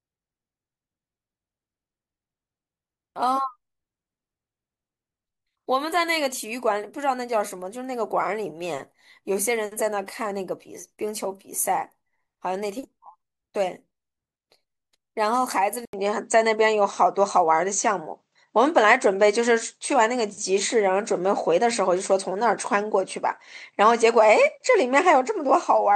啊。我们在那个体育馆里，不知道那叫什么，就是那个馆儿里面，有些人在那看那个比冰球比赛，好像那天对，然后孩子里面在那边有好多好玩儿的项目。我们本来准备就是去完那个集市，然后准备回的时候就说从那儿穿过去吧，然后结果哎，诶这里面还有这么多好玩